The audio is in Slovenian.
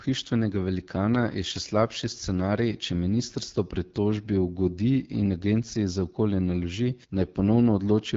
pohištvenega velikana je še slabši scenarij, če ministrstvo pritožbi ugodi in agenciji za okolje naloži, naj ponovno odloči